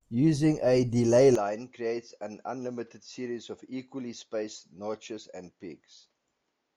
Using a delay line creates an unlimited series of equally spaced notches and peaks.